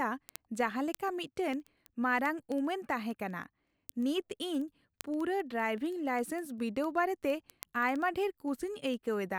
ᱡᱟᱦᱟᱸ ᱞᱮᱠᱟ ᱢᱤᱫᱴᱟᱝ ᱢᱟᱨᱟᱝ ᱩᱢᱟᱹᱱ ᱛᱟᱦᱮᱸ ᱠᱟᱱᱟ ! ᱱᱤᱛ ᱤᱧ ᱯᱩᱨᱟᱹ ᱰᱨᱟᱭᱵᱷᱤᱝ ᱞᱟᱭᱥᱮᱱᱥ ᱵᱤᱰᱟᱹᱣ ᱵᱟᱨᱮᱛᱮ ᱟᱭᱢᱟ ᱰᱷᱮᱨ ᱠᱩᱥᱤᱧ ᱟᱹᱭᱠᱟᱹᱣ ᱮᱫᱟ